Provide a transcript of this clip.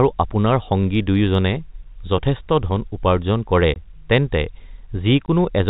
আৰু আপোনাৰ সঙ্গী দুয়োজনে যথেষ্ট ধন উপাৰ্জন কৰে, তেন্তে যিকোনো